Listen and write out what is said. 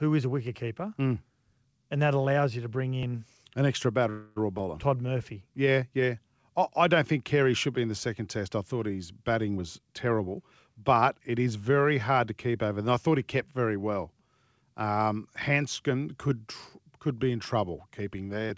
who is a wicket keeper, mm. and that allows you to bring in an extra batter or bowler. Todd Murphy. Yeah, yeah. I, I don't think Carey should be in the second test. I thought his batting was terrible but it is very hard to keep over. And I thought he kept very well. Um, Handscomb could tr- could be in trouble keeping there.